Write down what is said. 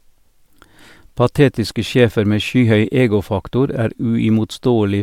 Patetiske sjefer med skyhøy ego-faktor er uimotståelig